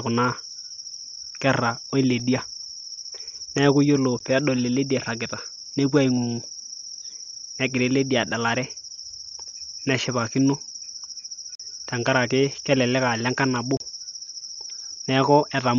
kuna kera weledia, neeku ore pee edol ele dia iragita nepuo aing'ng'u, negira ele dia adalere neshipakino, tenkaraki kelelek aa ilenkang' nabo neeku